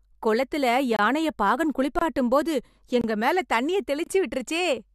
குளத்துல யானையை பாகன் குளிப்பாட்டும்போது, எங்க மேல தண்ணிய தெளிச்சுவிட்ருச்சே..